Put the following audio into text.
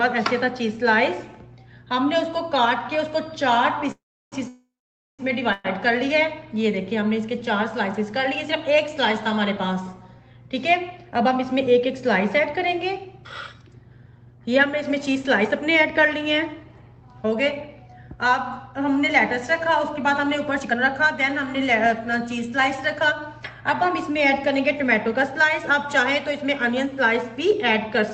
पास ऐसे था चीज़ स्लाइस हमने उसको काट के उसको चार पीसीस में डिवाइड कर लिया है ये देखिए हमने इसके चार स्लाइसेस कर लिए सिर्फ एक स्लाइस था हमारे पास ठीक है अब हम इसमें एक एक स्लाइस ऐड करेंगे ये हमने इसमें चीज़ स्लाइस अपने ऐड कर ली हैं हो गए अब हमने लेटस रखा उसके बाद हमने ऊपर चिकन रखा देन हमने अपना चीज़ स्लाइस रखा अब हम इसमें ऐड करेंगे टोमेटो का स्लाइस आप चाहें तो इसमें अनियन स्लाइस भी ऐड कर